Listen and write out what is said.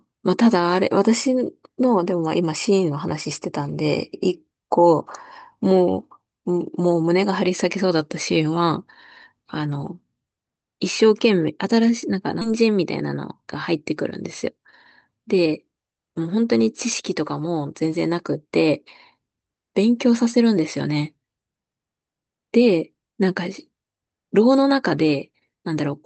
まあ、ただあれ、私の、でもまあ今シーンの話してたんで、一個、もう、ももう胸が張り裂けそうだったシーンは、あの、一生懸命、新しい、なんかな新人みたいなのが入ってくるんですよ。で、もう本当に知識とかも全然なくって、勉強させるんですよね。で、なんか牢の中で、なんだろう、